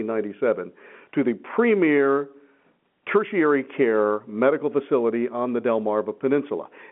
1897 to the premier tertiary care medical facility on the Delmarva Peninsula.